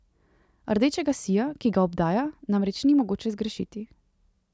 Rdečega sija, ki ga obdaja, namreč ni mogoče zgrešiti.